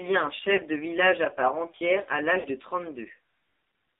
devient chef de village à part entière à l'âge de trente-deux.